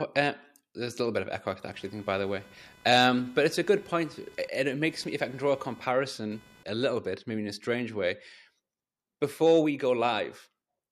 uh, there's a little bit of echo I actually think by the way um, but it's a good point and it makes me if i can draw a comparison a little bit maybe in a strange way before we go live